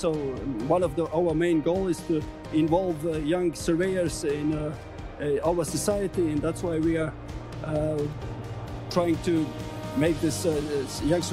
so one of the, our main goal is to involve young surveyors in our society and that's why we are trying to make this uh, young